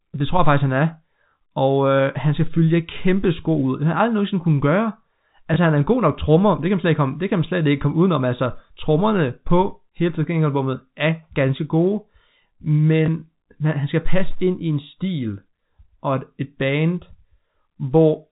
Det tror jeg faktisk, han er. Og øh, han skal fylde kæmpe sko ud. Han har aldrig nogensinde kunne gøre. Altså, han er en god nok trommer. Det kan man slet ikke komme, det kan man slet ikke komme udenom. Altså, trommerne på hele albummet er ganske gode. Men man, han skal passe ind i en stil og et, et band, hvor